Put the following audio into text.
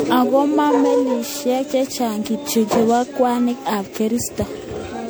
Ako ma melisiek cheechen kityo cheibe ngwanik ak koristo kongete Nigeria ak Ghana chekemache.